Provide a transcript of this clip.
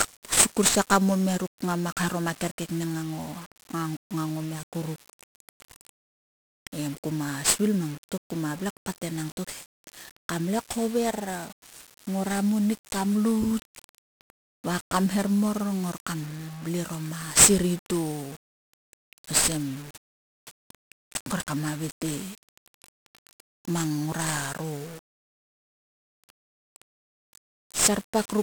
Kusiekam o mia ruk ngama kaeharom ker keknen ngang o mia a kuruk. Em kuma svil enang tok he kam le hover ngora munik kam lout va kam her mor kam vle orom a serei to osem kre kam havait te mang ngrixaro serpak ruk